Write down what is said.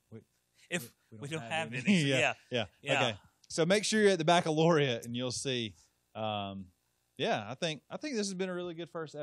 we? if we, don't, we don't have, have, any, any. yeah, yeah, yeah. Okay so make sure you're at the baccalaureate and you'll see. Um, yeah, I think I think this has been a really good first